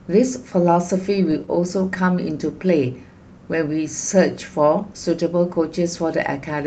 this philosophy will also come into play when we search for suitable coaches for the academy